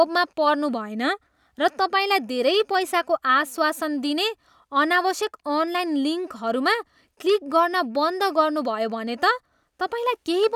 लोभमा पर्नुभएन र तपाईँलाई धेरै पैसाको आश्वासन दिने अनावश्यक अनलाइन लिङ्कहरूमा क्लिक गर्न बन्द गर्नुभयो भने त तपाईँलाई केही